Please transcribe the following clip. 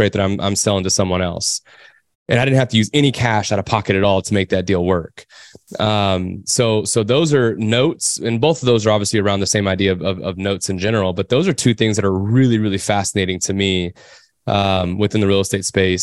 rate that I'm, I'm selling to someone else. And I didn't have to use any cash out of pocket at all to make that deal work. Um, so, so those are notes, and both of those are obviously around the same idea of, of, of notes in general. But those are two things that are really, really fascinating to me um, within the real estate space